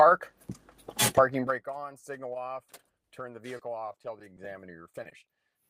park. Parking brake on, signal off, turn the vehicle off, tell the examiner you're finished.